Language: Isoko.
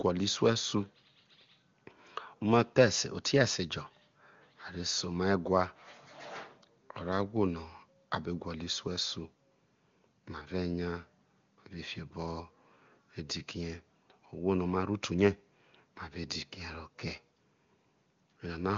gwolo isuesu umuthesejo otie sejo are se omai egwue orro ahwo no abe gwolo isuesu ma ve nya ma ve fioboho ma ve dikihe ohwo no ma rro utu ne mare dikihe aro kee enana